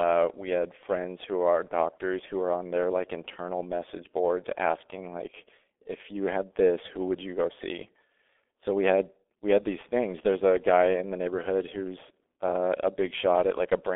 Uh, we had friends who are doctors who are on their like internal message boards asking like, if you had this, who would you go see? So we had we had these things. There's a guy in the neighborhood who's uh, a big shot at like a brain